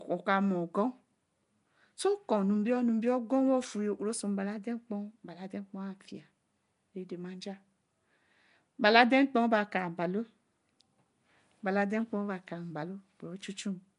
oka mōr gōn. so kon bie mbia gon wo wen wen so mbalo adenkpon. mbalo adenkpon afiā re dai ma-jā. mbalo adenkpon baī akāā mbalo ochuichui